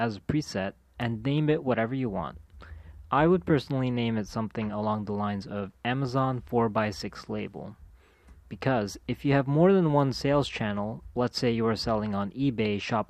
as a preset and name it whatever you want. I would personally name it something along the lines of Amazon 4x6 label. Because if you have more than one sales channel, let's say you are selling on eBay,